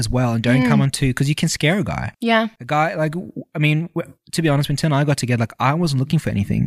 well, and don't mm. come on too because you can scare a guy. Yeah, a guy like I mean, to be honest, when Tim and I got together, like I wasn't looking for anything,